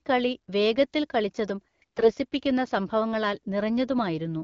കളി വേഗത്തിൽ കളിച്ചതും ത്രസിപ്പിക്കുന്ന സംഭവങ്ങളാൽ നിറഞ്ഞതുമായിരുന്നു.